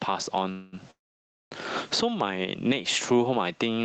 passed on so my next true home I think